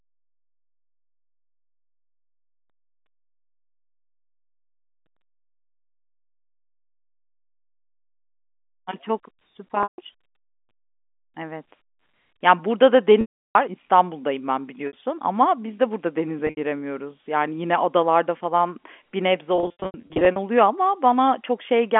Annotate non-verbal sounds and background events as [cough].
[laughs] Ay, çok süper. Evet. Yani burada da deniz var. İstanbul'dayım ben biliyorsun ama biz de burada denize giremiyoruz. Yani yine adalarda falan bir nebze olsun giren oluyor ama bana çok şey